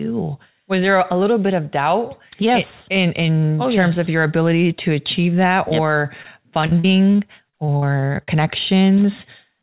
do was there a little bit of doubt yes in in, in oh, terms yes. of your ability to achieve that or yep. funding or connections